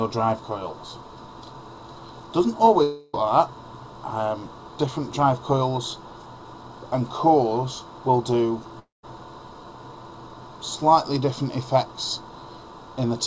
your drive coils doesn't always like that um, different drive coils and cores will do slightly different effects in the